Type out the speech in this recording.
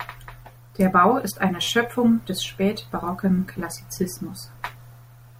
Der Bau ist eine Schöpfung des spätbarocken Klassizismus'.